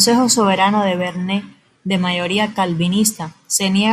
Consejo Soberano de Bearne, de mayoría calvinista, se niega